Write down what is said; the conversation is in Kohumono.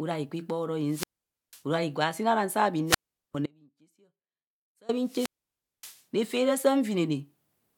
ora igwa ikporoo hizee aro igwa se ara saa mi reeb ma naa saa mi re fe re saa nvinene